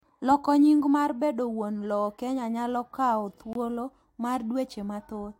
loko nying mar bedo wuon lowo Kenya nyalo kawo thuolo mar dueche mathoth